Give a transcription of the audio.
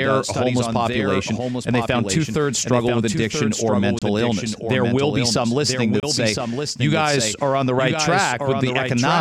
uh, studies on their homeless population, and they found two thirds struggle with addiction or mental illness. There will be some listening that say, you guys are on the right track with the economics.